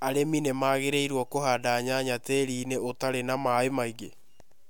Arĩmi nĩ magĩrĩirũo kũhanda nyanya tĩĩri-inĩ ũtarĩ na maĩ maingĩ.